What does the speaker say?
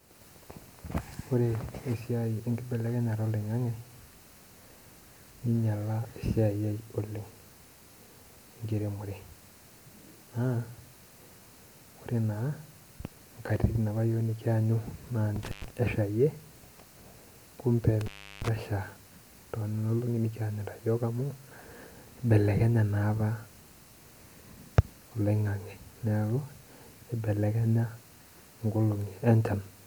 Ore esiai enkibelekenyata oloing'ang'e neinyala esiai ai oleng' enkiremore ,naa ore nkatitin apa nikiyanyu yiok naa ninche eshayie kumbe esha tonina olong'i apa nikiyanyita yiok amu eibelekenye naa apa oloing'ang'e neeku eibelekenya nkolong'i enchan